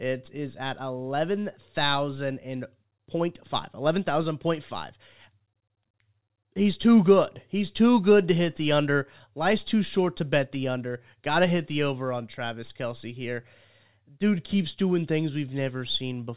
it is at 11,000 and 0.5. 11,000.5 he's too good. He's too good to hit the under. Life's too short to bet the under. Got to hit the over on Travis Kelce here. Dude keeps doing things we've never seen